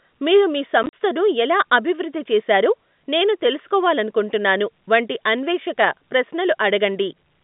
మీరు మీ సంస్థను ఎలా అభివృద్ధి చేశారో నేను తెలుసుకోవాలనుకుంటున్నాను! వంటి అన్వేషక ప్రశ్నలు అడగండి.